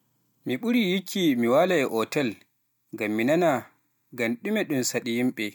A yiɗi hoɗde jamma gooto e nder otel ɓuuɓɗo walla e nder cafrirde tawa ina taaroo tagoore belnde? Koni?